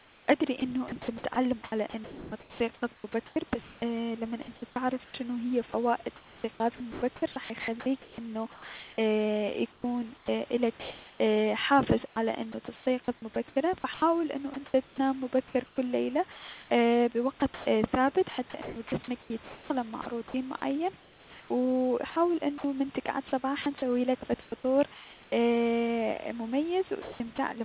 ادري انو انت متعلم انو متستيقظ مبكر بس اي- لمن انت تعرف شنو هي فوائد الأستيقاض المبكر راح يخليك انو اي- يكون الك ايي- حافز انو تستيقظ مبكرا، فحاول انو انت تنام مبكر كل ليلة بوقت ثابت حتى انو جسمك يتأقلم مع روتين معين و حاول انو من نكعد صباحا تسويلك فد فطور ايي- مبيز و الأستمتاع ايي-